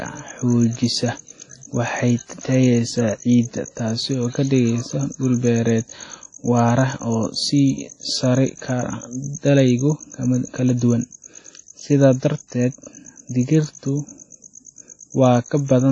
xoojisa, waxay tayeyneysaa ciidda, taasoo ka dhigaysa dhul beereed waara oo soo saari kara dalagyo kala duwan. Sidaas darteed, digirtu waa ka badan